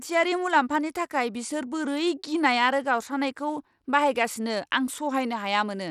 मुलाम्फानि थाखाय बिसोर बोरै गिनाय आरो गावस्रानायखौ बाहायगासिनो आं सहायनो हाया मोनो!